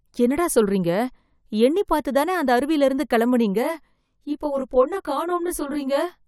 என்னடா சொல்றீங்க, எண்ணி பாத்து தானே அந்த அருவில இருந்து கிளம்புனீங்க, இப்ப ஒரு பொண்ண காணோம்னு சொல்றீங்க?